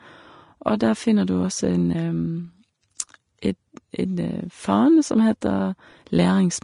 Og der finner du også en et en fane som heter læringsmål.